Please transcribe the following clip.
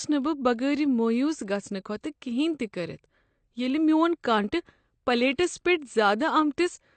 نہٕ بہٕ بغٲر مویوٗس گژھنہٕ كھوتہٕ کٮ۪نٛہہ تہِ كرِتھ ییٚلہ میٛون کانٛٹہٕ پلیٹس پٹھ زیادٕ آمتس